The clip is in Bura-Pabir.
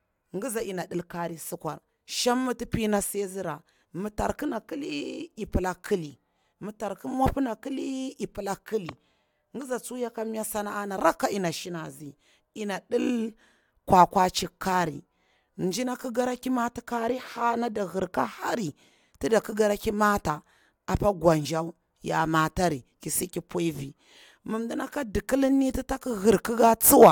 Ngiza yana ɗil kirir su kwar, shang mitipi na si a tsira, mi tarku ana ƙili i pila ƙili, ngiza tsuwa ya ka mnya saha ana ranke yana shingai, yana ɗil kwakwacin kari, mjina ƙila ra ƙi mati karir ha, nati da hir ka hari da kikira ki mata apa gonjo ya matari kisi ki pwui avi, mdinaka dikilinni ti tak hir kika tsuwa